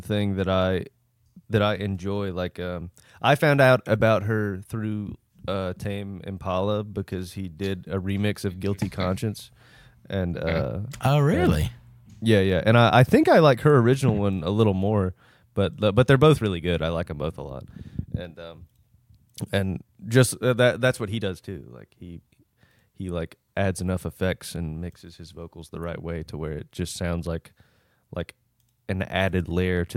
thing that I that I enjoy. Like um, I found out about her through uh, Tame Impala because he did a remix of Guilty Conscience, and uh, oh really? And, yeah, yeah. And I, I think I like her original one a little more, but but they're both really good. I like them both a lot, and um, and just uh, that that's what he does too. Like he he like adds enough effects and mixes his vocals the right way to where it just sounds like like an added layer to